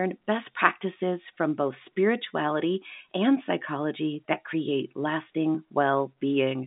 best practices from both spirituality and psychology that create lasting well being.